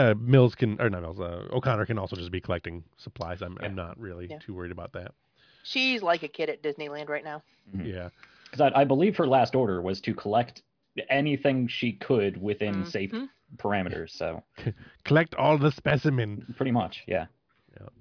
Mills can, or not Mills, uh, O'Connor can also just be collecting supplies. I'm, yeah. I'm not really yeah. too worried about that. She's like a kid at Disneyland right now. Mm-hmm. Yeah, because I, I, believe her last order was to collect anything she could within mm-hmm. safe parameters. So collect all the specimen. Pretty much, yeah. yeah.